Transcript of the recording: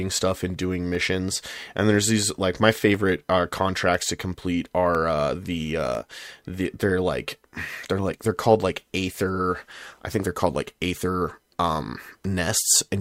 stuff and doing missions. And there's these like my favorite uh, contracts to complete are uh, the uh, the they're like they're like they're called like Aether. I think they're called like Aether um, nests and